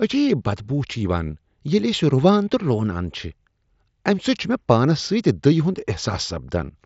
عجیب بدبو چھےٚ یوان ییٚلہ أسۍ رُوان تہٕ لونان چھ ، امہ سۭتۍ چھُ مےٚ پانس سۭتۍ دٕیہ ہُند احساس سپدان۔